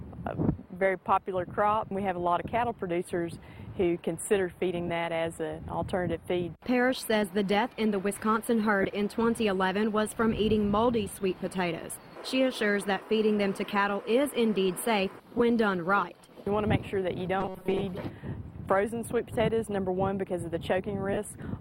a very popular crop, and we have a lot of cattle producers who consider feeding that as an alternative feed. Parrish says the death in the Wisconsin herd in 2011 was from eating moldy sweet potatoes. She assures that feeding them to cattle is indeed safe when done right. You want to make sure that you don't feed frozen sweet potatoes, number one, because of the choking risk.